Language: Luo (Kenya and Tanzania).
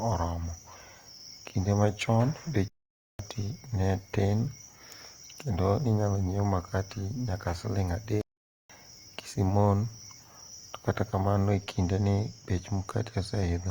oromo. Kinde machon bech makati ne ni tin kendo ninyalo nyiew makati nyaka siling adek gi simon, to kata kamano e kindeni bech makati oseidho